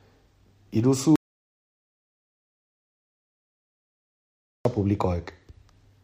Iruzur publikoek.